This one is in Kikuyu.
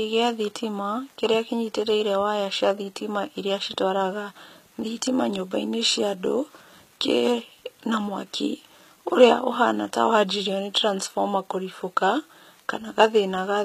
gĩa thitima, kĩrĩa kĩnyitĩrĩire waya cia thitima iria citwaraga thitima nyũmba-inĩ cia andũ, kĩ na mwaki, ũrĩa ũhana ta wanjirie nĩ transformer kũribũka, kana gathĩna ga